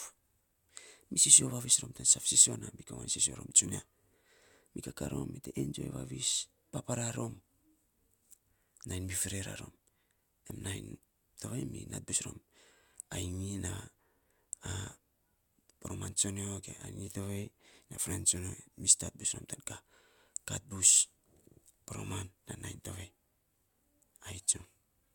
mi sisio vavis rom tan saf sisio na mi komain sisio rom tsunia. Mi kakaa rom mi te enjoi vavis papara rom, nai mi ferera rom, ai tovei mi nat bus rom ai nyi na poroman tsonyo ge ainyi tovei a fren tsonyo. Mi stat bus rom tan ka kat bus poroman tan nainy tovei, ai tsun.